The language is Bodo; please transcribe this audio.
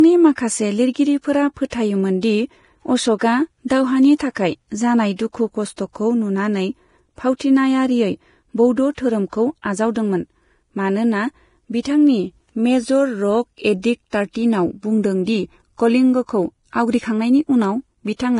माखासे लिरगिरिफोरा फोथायोमोन दि अश'कआ दावहानि थाखाय जानाय दुखु खस्तखौ नुनानै भावथिनायारियै बौद्ध धोरोमखौ आजावदोंमोन, मानोना बिथांनि मेजर रक एडिक्ट टार्टिनआव बुंदों दि कलिंगखौ आवग्रिखांनायनि उनाव बिथाङा